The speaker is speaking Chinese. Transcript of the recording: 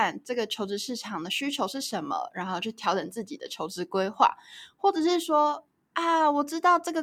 这个求职市场的需求是什么，然后去调整自己的求职规划，或者是说啊，我知道这个